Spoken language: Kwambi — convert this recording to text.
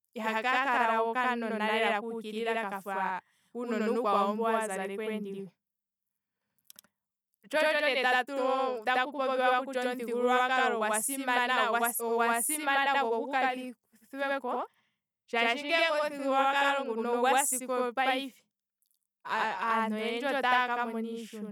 Ihaka kala we okanona kuukilila kafa uunona uukwawo mbu wazalekwa eendiwi, tsho otsho ne taku popiwa kutya omuthigululwakalo ogwa simana, go gukalithweko, shaashi ngeenge omuthigululwako nguno ogwa siko payife, aantu oyendji otaya kamona iishuna.